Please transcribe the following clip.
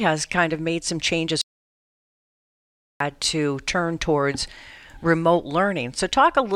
has kind of made some changes had to turn towards remote learning. So talk a